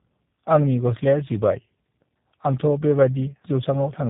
आंनि गसलाया जिबाय। आंथ' बेबादि जौसाङाव